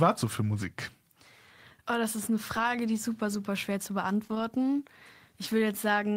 privat so für Musik? Oh, das ist eine Frage, die ist super, super schwer zu beantworten. Ich würde jetzt sagen,